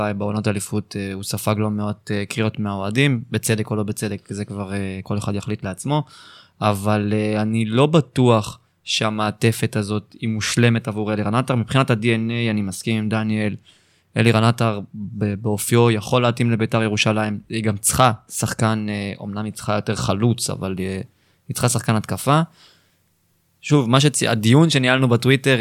בעונות אליפות, אה, הוא ספג לא מעט אה, קריאות מהאוהדים, בצדק או לא בצדק, זה כבר כל אחד יחליט לעצמו, אבל אני לא בטוח שהמעטפת הזאת היא מושלמת עבור אלירן עטר. מבחינת ה-DNA, אני מסכים עם דניאל, אלירן עטר באופיו יכול להתאים לביתר ירושלים, היא גם צריכה שחקן, אומנם אה, היא צריכה יותר חלוץ, אבל אה, היא צריכה שחקן התקפה. שוב, מה שצ... הדיון שניהלנו בטוויטר